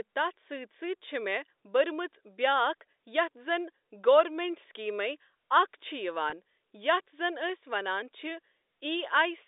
تتھ سۭتۍ سۭتۍ چھ مےٚ بٔرمٕژ بیٛاکھ یَتھ زَن گورمینٹ سِکیٖمٕے اکھ چھِ یِوان یَتھ زَن أسۍ ونان چھِ ای آیی